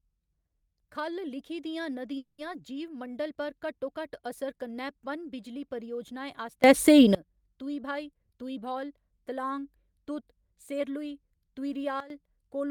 ख'ल्ल लिखी दियां नदियां जीवमंडल पर घट्टोघट्ट असर कन्नै पन बिजली परियोजनाएं आस्तै स्हेई न तुइभाइ, तुइभौल, त्लांग, तुत, सेरलुइ, तुइरियाल,